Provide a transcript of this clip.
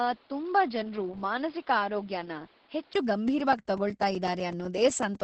ತುಂಬಾ ಜನ್ರು ಮಾನಸಿಕ ಆರೋಗ್ಯನ ಹೆಚ್ಚು ಗಂಭೀರ್ವಾಗ್ ತಗೊಳ್ತಾ ಇದಾರೆ ಅನ್ನೋದೇ ಸಂತೋಷ